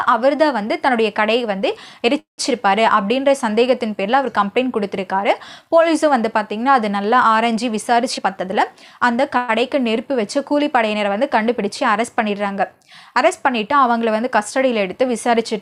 அவர் தான் வந்து தன்னுடைய கடையை வந்து எரிச்சிருப்பார் அப்படின்ற சந்தேகத்தின் பேரில் அவர் கம்ப்ளைண்ட் கொடுத்துருக்காரு போலீஸும் வந்து பார்த்திங்கன்னா அது நல்லா ஆராய்ஞ்சி விசாரித்து பார்த்ததில் அந்த கடைக்கு நெருப்பு வச்சு கூலிப்படையினரை வந்து கண்டுபிடிச்சு அரெஸ்ட் பண்ணிடுறாங்க அரெஸ்ட் பண்ணிவிட்டு அவங்கள வந்து கஸ்டடியில் எடுத்து விசாரிச்சிட்ருக்காங்க